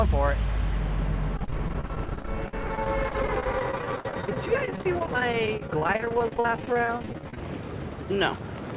for it. what my glider was last round? No.